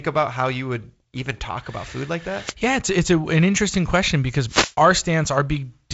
about how you would even talk about food like that? Yeah, it's it's a, an interesting question because our stance, our big